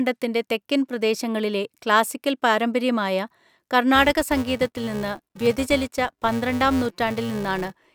തെക്കൻ പ്രദേശങ്ങളിലെ ക്ലാസിക്കൽ പാരമ്പര്യമായ കർണാടക സംഗീതത്തിൽ നിന്ന് വ്യതിചലിച്ച പന്ത്രണ്ടാം നൂറ്റാണ്ടിൽ നിന്നാണ്